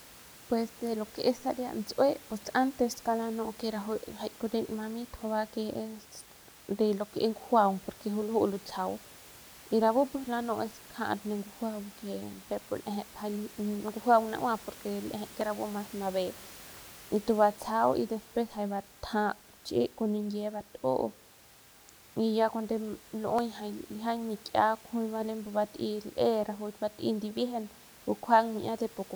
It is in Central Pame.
Pues de lo que es saria ndtsue pues antes kauk lanu'u que raju que kuten mamit juy bake es de lo que es ngujuaung porque juy luju lutsajau y rapu pus es lanu'u pus kjat ne ngujuaung que peuk pu l'ejep jay y ngujuaung na'ua porque l'ejep que rapu mas mabe y to batsajau y después jay batja'a chi'i con niyie bat'u y ya cuando jay lu'uey jay lijiañ nik'ia kujuy va lembu bat'ey l'e ra juy bat'ey ndibiejen bukjuang mi'ia de pu